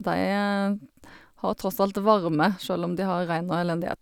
De har tross alt varme sjøl om de har regn og elendighet.